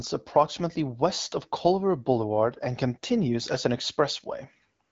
approximately west of Culver Boulevard, and continues as an expressway.